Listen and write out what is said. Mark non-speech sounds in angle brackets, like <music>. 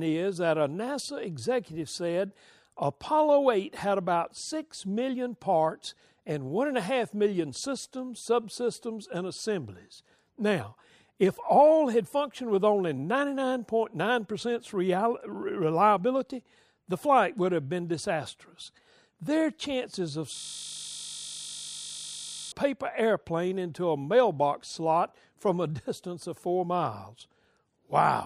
is that a NASA executive said, Apollo 8 had about 6 million parts and 1.5 million systems, subsystems, and assemblies. Now, if all had functioned with only 99.9% reliability, the flight would have been disastrous. Their chances of paper airplane into a mailbox slot from a <laughs> distance of four miles. Wow!